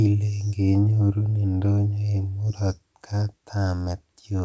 "Kichibilen kenyorun indonyo en Murot katam Ethiopia."